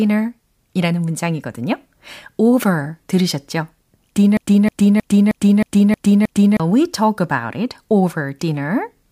dinner? 이라는 문장이거든요. over 들으셨죠? dinner Shall we talk about it over dinner?